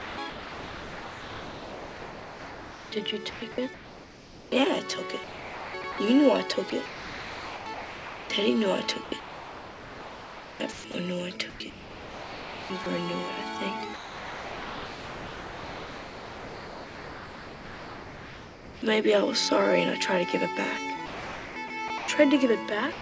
Did you take it? Yeah, I took it. You knew I took it. Teddy knew I took it. Everyone knew I took it. Even Vern knew it, I Maybe I was sorry and I tried to give it back tried to give it back?